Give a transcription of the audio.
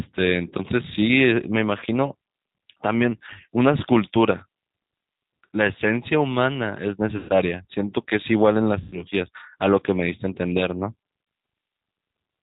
Este, entonces sí, eh, me imagino también una escultura. la esencia humana es necesaria. Siento que es igual en las cirugías, a lo que me diste a entender, ¿no?